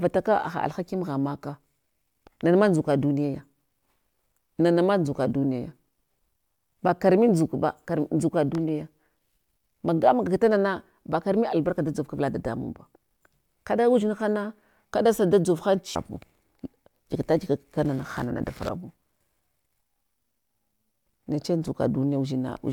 Thavataka agha alhaki maghan maka, nanama ndzuka duniyaya, nana ma ndzuka duniyaya. Ba karamin ndzukba kar ndzuka duniyaya. Maga maga tanana ba karami albarka dadzovka avla dadamun ba kaɗa uzdinhana kaɗa sa dadzovhan, kada sa dadzovhan chiwo, gyigata gyiga kana na hanana da varavu. Neche ndzuka duniya